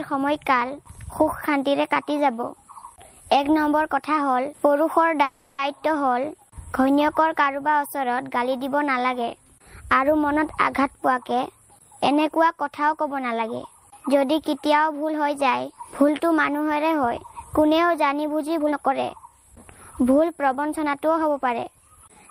সময়কাল সুখ শান্তিৰে কাটি যাব এক নম্বৰ কথা হ'ল পুৰুষৰ দায়িত্ব হ'ল ঘৈণীয়েকৰ কাৰোবাৰ ওচৰত গালি দিব নালাগে আৰু মনত আঘাত পোৱাকৈ এনেকুৱা কথাও ক'ব নালাগে যদি কেতিয়াও ভুল হৈ যায় ভুলটো মানুহেৰে হয় কোনেও জানি বুজি ভুল নকৰে ভুল প্ৰৱঞ্চনাটোও হ'ব পাৰে